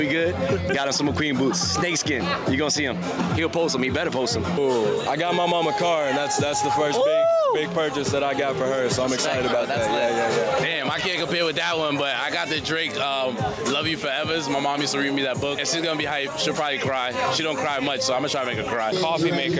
he good. got him some McQueen boots, snakeskin. You gonna see him? He'll post them. He better post them. I got my mom a car, and that's that's the first Ooh. big big purchase that I got for her. So I'm excited about that. Yeah, yeah, yeah can't compare with that one, but I got the Drake um, "Love You Forever's." My mom used to read me that book, and she's gonna be hyped. She'll probably cry. She don't cry much, so I'm gonna try to make her cry. Coffee maker